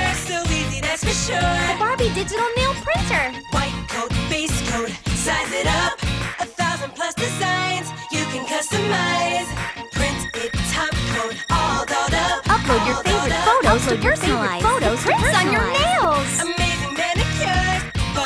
so easy, that's for sure. The Barbie digital nail printer. White coat, base coat, size it up. A thousand plus designs you can customize. Print it, top coat, all dolled up. Upload your favorite photos to personalize. It prints on your nails. Amazing manicure,